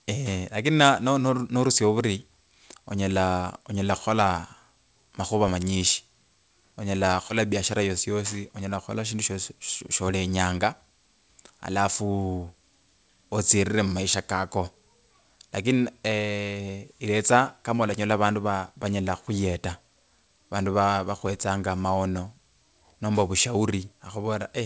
lakini na no no norusya ovuri onyela khukhola amakhuva manyishi. Onyela khukhola biashara yosiyosi. onyela khukhola shindu shosi shosi sh sholenyanga. Alafu otsirire mumaisha kako. Lakini iletsa kama olanyola vandu vanilla khkhuyeta. Vandu va vakhuwetsanga maono. nomba vushauri. akhuvolera eii